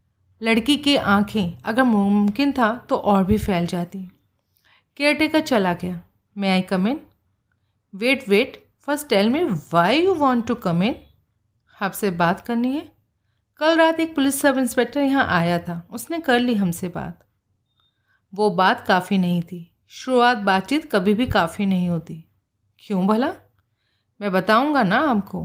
लड़की की आंखें अगर मुमकिन था तो और भी फैल जाती केयर टेकर चला गया may I come in wait wait first tell me why you want to come in आपसे बात करनी है कल रात एक पुलिस सब इंस्पेक्टर यहाँ आया था उसने कर ली हमसे बात वो बात काफ़ी नहीं थी शुरुआत बातचीत कभी भी काफ़ी नहीं होती क्यों भला मैं बताऊंगा ना आपको